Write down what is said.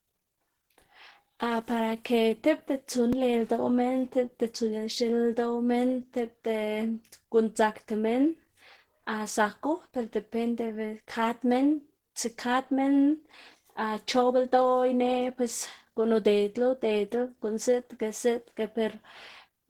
para ke tipta tsu nle ldoꞌ minn, tipta tsu gilx̱il ldoꞌ minn, tipta guꞌn dzakda minn zaku per depende kad minn, si kad minn choꞌb ldoꞌ ineꞌ pues guꞌn udedla udedla, guꞌn ziꞌdga ziꞌdga, ber